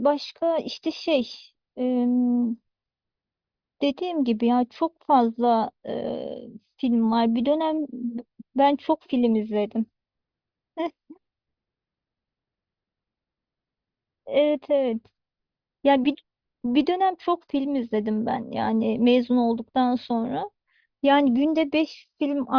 başka işte şey em, dediğim gibi ya çok fazla e, film var. Bir dönem ben çok film izledim. Evet evet. Ya bir bir dönem çok film izledim ben yani mezun olduktan sonra. Yani günde 5 film